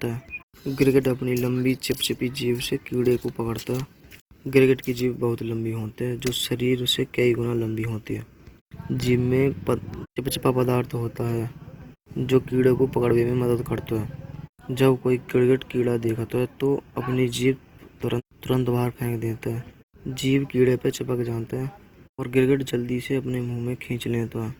हैं। गिरगिट अपनी लंबी चिपचिपी जीभ से कीड़े को पकड़ते हैं। गिरगिट की जीभ बहुत लंबी होती हैं। जो शरीर से कई गुना लंबी होती हैं। जीभ में चिप चिपा पदार्थ होतु है। जो कीड़े को पकड़ने में मदद करता है। जब कोई गिरगिट कीड़ा देखता है। तो अपने जीभ तुरंत बाहर फेंक देते हैं। जीभ कीड़े पे चिपक जात हैं। और गिरगिट जल्दी से अपने मुँह में खींच लेते हैं।